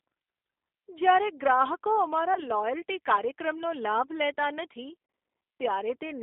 જ્યારે ગ્રાહકો અમારા લોયલ્ટી કાર્યક્રમનો લાભ લેતા નથી, ત્યારે તે